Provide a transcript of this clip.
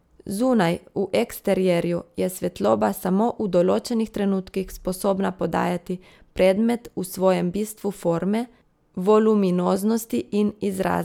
Zunaj, v eksterierju, je svetloba samo v določenih trenutkih sposobna podajati predmet v svojem bistvu forme, voluminoznosti in izraza.